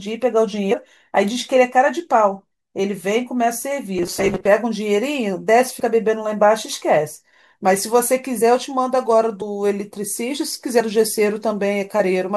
de ir pegar o dinheiro, aí diz que ele é cara de pau. Ele vem e começa o serviço, aí ele pega um dinheirinho, desce, fica bebendo lá embaixo e esquece. Mas se você quiser, eu te mando agora do eletricista, se quiser do gesseiro também é careiro,